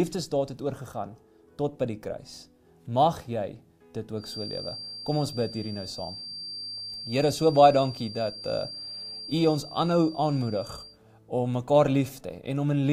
liefdesdaad het oorgegaan tot by die kruis. Mag jy dit ook so lewe. Kom ons bid hierdie nou saam. Here, so baie dankie dat uh U ons aanhou aanmoedig om mekaar lief te hê en om in